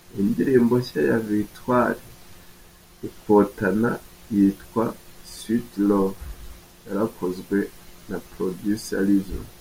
Indirimbo nshya ya Victor Rukotana yitwa ‘Sweet Love’ yarakozwe na Producer Iyzo.